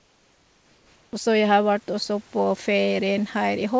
Og så jeg har vært også på ferien her i